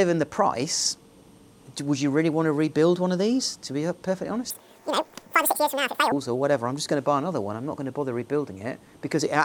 given the price, would you really want to rebuild one of these, to be uh, perfectly honest? You know, five or six years from now, if it fails or whatever, I'm just going to buy another one. I'm not going to bother rebuilding it because it